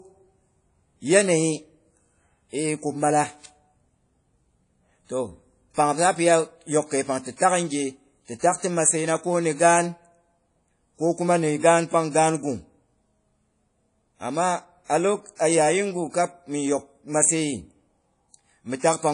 yanayi e kubmala. Toh pang ta pi iya yok kəipang ti tagha ngheyei. Ti tak ti masayina koni gaan, ko kuma ne gaan pang gaan gung. Amma a lok a yayi ngu kab min yok matsay mi tak